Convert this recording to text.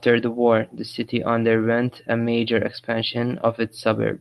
the war, the city underwent a major expansion of its suburbs.